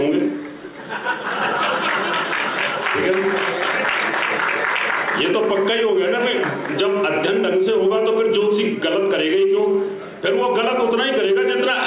होंगे ठीक है ये तो पक्का ही हो गया ना कि जब अध्ययन ढंग से होगा तो फिर जो चीज गलत करेगा ही क्यों फिर वो गलत उतना ही करेगा जितना